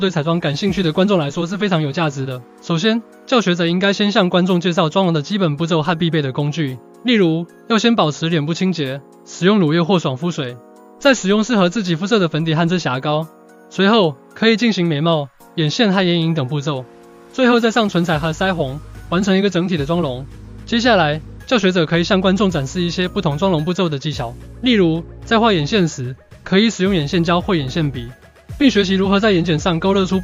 对彩妆感兴趣的观众来说是非常有价值的。首先，教学者应该先向观众介绍妆容的基本步骤和必备的工具，例如要先保持脸部清洁，使用乳液或爽肤水。再使用适合自己肤色的粉底和遮瑕膏，随后可以进行眉毛、眼线和眼影等步骤，最后再上唇彩和腮红，完成一个整体的妆容。接下来，教学者可以向观众展示一些不同妆容步骤的技巧，例如在画眼线时，可以使用眼线胶或眼线笔，并学习如何在眼睑上勾勒出